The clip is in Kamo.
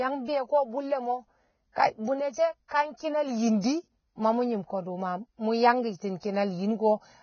yang bi̱yo̱ko̱ bṵlle̱ nu kai bu̱ne sheka ki̱nal yindi̱ mau nyim ma kodu mun nyankitin kinale yin ko̱